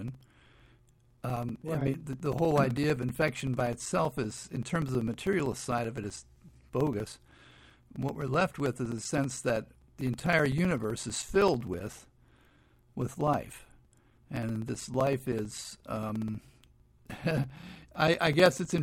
Um, right. I mean, the, the whole hmm. idea of infection by itself is, in terms of the materialist side of it, is bogus. What we're left with is a sense that the entire universe is filled with, with life, and this life is. Um, I, I, guess it's